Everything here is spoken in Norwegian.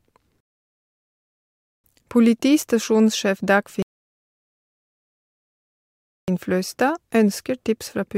Politistasjonssjef Dagfinn Fløystad ønsker tips fra